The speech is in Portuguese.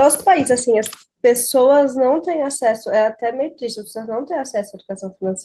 nosso país, assim, as pessoas não têm acesso, é até meio triste, as pessoas não têm acesso à educação financeira.